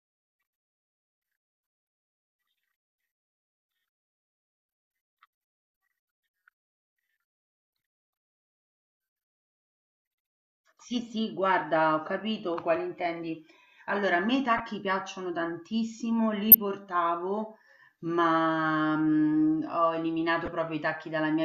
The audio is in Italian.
Sì, sì, guarda, ho capito quale intendi. Allora, a me i tacchi piacciono tantissimo, li portavo, ma mm, ho eliminato proprio i tacchi dalla mia